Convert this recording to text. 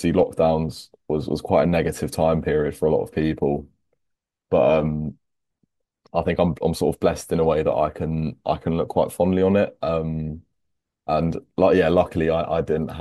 lockdowns was was quite a negative time period for a lot of people. But um, I think I'm I'm sort of blessed in a way that I can I can look quite fondly on it. Um, and like yeah, luckily I, I didn't